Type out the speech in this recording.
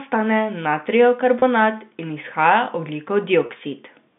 nastane natrijev karbonat in izhaja ogljikov dioksid.